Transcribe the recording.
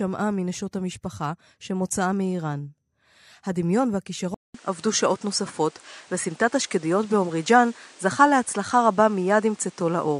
ששמעה מנשות המשפחה, שמוצאה מאיראן. הדמיון והכישרון עבדו שעות נוספות, וסמטת השקדיות ג'אן זכה להצלחה רבה מיד עם צאתו לאור.